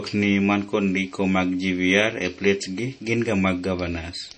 mitokni man kod ndiko mag GVR e plets gi gin ga mag gavanas.